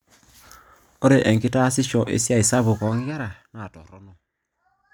Ore enkitaasisho esiai sapuk oongera naatorrono